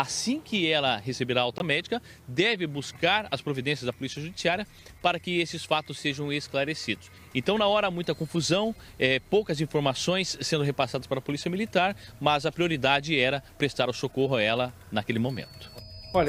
assim que ela receberá a alta médica, deve buscar as providências da Polícia Judiciária para que esse esses fatos sejam esclarecidos. Então, na hora, muita confusão, é, poucas informações sendo repassadas para a Polícia Militar, mas a prioridade era prestar o socorro a ela naquele momento. Olha,